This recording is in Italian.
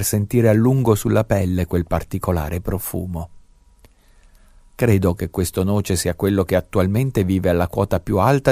sentire a lungo sulla pelle quel particolare profumo. Credo che questo noce sia quello che attualmente vive alla quota più alta